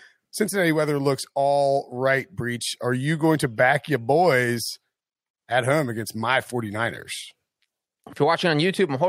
Cincinnati weather looks all right, Breech. Are you going to back your boys at home against my 49ers? If you're watching on YouTube, I'm